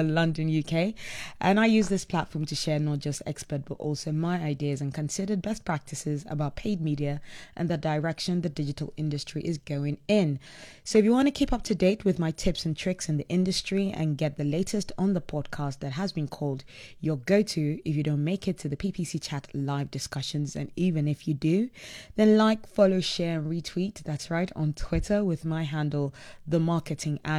London, UK, and I use this platform to share not just expert but also my ideas and considered best practices about paid media and the direction the digital industry is going in. So if you want to keep up to date with my tips and tricks in the industry and get the latest on the podcast that has been called your go to if you don't make it to the PPC chat live discussions. And even if you do, then like, follow, share, and retweet. That's right, on Twitter with my handle, The Marketing